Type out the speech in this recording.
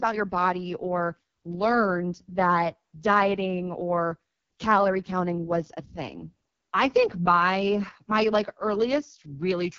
about your body or learned that dieting or calorie counting was a thing. I think my my like earliest really